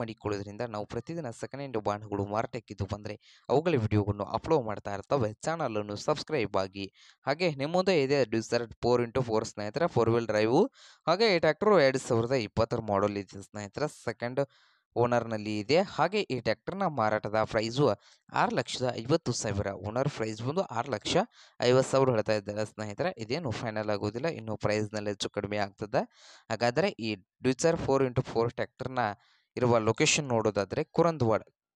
ಮಾಡಿಕೊಳ್ಳೋದ್ರಿಂದ ನಾವು ಪ್ರತಿದಿನ second hand ವಾಹನಗಳು ಮಾರಾಟಕ್ಕಿದ್ದು ಬಂದರೆ ಅವುಗಳ ವಿಡಿಯೋವನ್ನು ಅಪ್ಲೋಡ್ ಮಾಡ್ತಾ ಇರ್ತವೆ ಚಾನಲನ್ನು ಸಬ್ಸ್ಕ್ರೈಬ್ ಆಗಿ ಹಾಗೆ ನಿಮ್ಮದೇ ಇದೆ ಡ್ಯೂಸರ್ ಫೋರ್ ಇಂಟು ಫೋರ್ ಸ್ನೇಹಿತರ ಫೋರ್ ವೀಲ್ ಡ್ರೈವು ಹಾಗೆ ಈ ಎರಡು ಸಾವಿರದ ಇಪ್ಪತ್ತರ ಮಾಡಲ್ ಇದೆ ಸ್ನೇಹಿತರ ಸೆಕೆಂಡ್ ಓನರ್ನಲ್ಲಿ ಇದೆ ಹಾಗೆ ಈ ಟ್ಯಾಕ್ಟರ್ನ ಮಾರಾಟದ ಪ್ರೈಸು ಆರು ಲಕ್ಷದ ಐವತ್ತು ಸಾವಿರ ಓನರ್ ಪ್ರೈಸ್ ಬಂದು ಆರು ಲಕ್ಷ ಐವತ್ತು ಸಾವಿರ ಹೇಳ್ತಾ ಇದ್ದಾರೆ ಸ್ನೇಹಿತರೆ ಇದೇನು ಫೈನಲ್ ಆಗೋದಿಲ್ಲ ಇನ್ನು ಪ್ರೈಸ್ನಲ್ಲಿ ಹೆಚ್ಚು ಕಡಿಮೆ ಆಗ್ತದೆ ಹಾಗಾದರೆ ಈ ಡ್ಯೂಚರ್ ಫೋರ್ ಇಂಟು ಫೋರ್ ಟ್ಯಾಕ್ಟರ್ನ ಇರುವ ಲೊಕೇಶನ್ ನೋಡೋದಾದರೆ ಕುರಂದ್ವಾಡ್